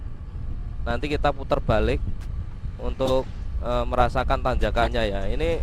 nanti kita putar balik untuk e, merasakan tanjakannya ya ini